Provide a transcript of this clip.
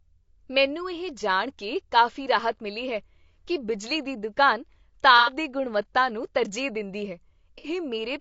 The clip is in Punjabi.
ਮੈਨੂੰ ਇਹ ਜਾਣ ਕੇ ਕਾਫ਼ੀ ਰਾਹਤ ਮਿਲੀ ਹੈ ਕੀ ਬਿਜਲੀ ਦੀ ਦੁਕਾਨ ਤਾਰ ਦੀ ਗੁਣਵੱਤਾ ਨੂੰ ਤਰਜੀਹ ਦਿੰਦੀ ਹੈ। ਇਹ ਮੇਰੇ